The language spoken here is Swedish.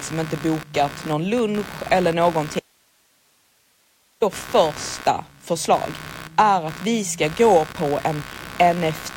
liksom inte bokat någon lunch eller någonting, då första förslag är att vi ska gå på en